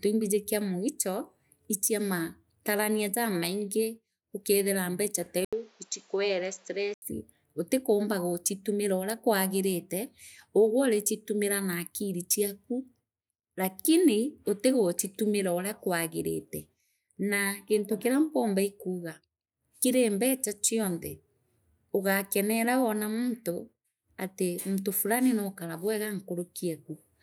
imbiji kia mwicho ichia matarania jamaingi ukethire mbecha taiu ichikuene stress uitikumba guchitumirira uria kwaagirite uugwe urichimira naakili chiaku lakini utiguchitumira uria kwaagirite naa gintu kiria mpumba kuuga kiri mbecha chionthe ugakennera waora muntia